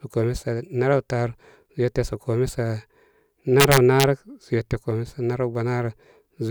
zúú koome sa naraw taaru, zúú ete sa koome sa naraw naarək, zuu ete koome sa naraw gbanaarə, zúú